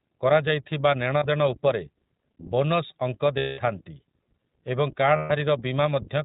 କରାଯାଇଥିବା ନେଣଦେଣ ଉପରେ ବୋନସ୍ ଅଙ୍କ ଦେଇଥାନ୍ତି ଏବଂ କାର୍ଡଧାରୀର ବୀମା ମଧ୍ୟ